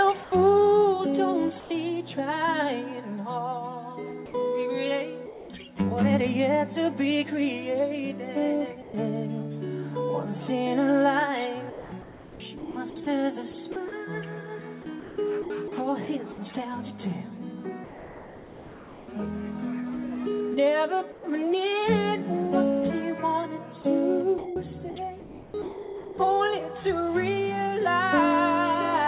fool, don't see trying hard What it yet to be created Once in her life, she must as a for his nostalgic Never knew what he wanted to say, only to realize